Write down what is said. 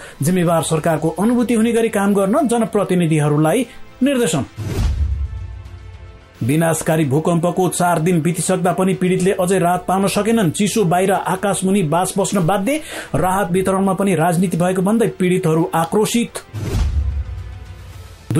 जिम्मेवार सरकारको अनुभूति हुने गरी काम गर्न जनप्रतिनिधिहरूलाई निर्देशन विनाशकारी भूकम्पको चार दिन बितिसक्दा पनि पीडितले अझै राहत पाउन सकेनन् चिसो बाहिर आकाशमुनि बास बस्न बाध्य राहत वितरणमा पनि राजनीति भएको भन्दै पीडितहरू आक्रोशित